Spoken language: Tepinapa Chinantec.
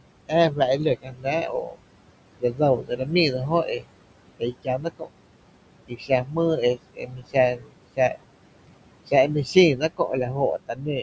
fa’ ló kiä jnáá’ jö nɇ, dse dsóó dsira míi náá’ jö e i kiäná’ kö’ i xa jmýý e xa e mi xínaáá’ kö’ e la jóó e ta nóó